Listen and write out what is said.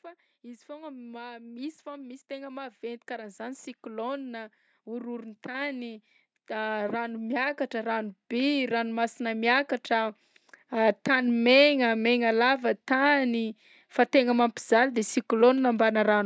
fa izy foagna ma- misy fa misy tegna maventy karahan'zany: cyclone, horohoron-tany, rano miakatra, rano bi, ranomasina miakatra, tany maigna maigna lava tany fa tegna mampizaly de cyclone mbanà rano